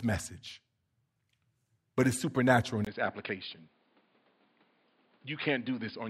message, but it's supernatural in its application. You can't do this on